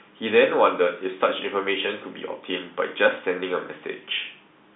he then wondered if such information could be obtained by just sending a message